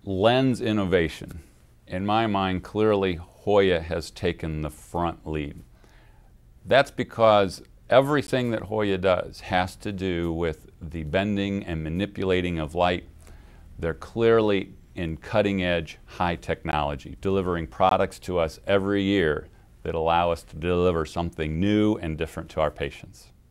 lens innovation, in my mind, clearly Hoya has taken the front lead. That's because everything that Hoya does has to do with the bending and manipulating of light. They're clearly in cutting edge high technology, delivering products to us every year that allow us to deliver something new and different to our patients.